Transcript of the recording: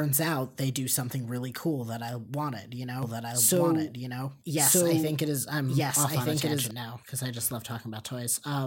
turns out they do something really cool that I wanted, you know? So, yes, I think it is. I'm off on a tangent now because I just love talking about toys.